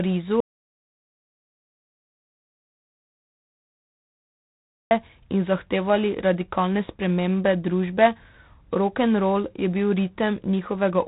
Parizu in zahtevali radikalne spremembe družbe, rokenrol je bil ritem njihovega